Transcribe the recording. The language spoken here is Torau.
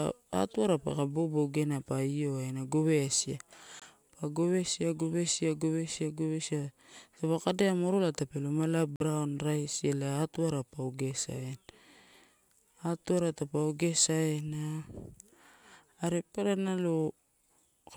atuwara paka bobo ogena pa io waina gowesia, pa gowesia, gowesia, gowesia, gowesia, taupa kadaia morola mala brown raisi ela atuwara pa oge saina. Atwara taupa oge saina, are papara nalo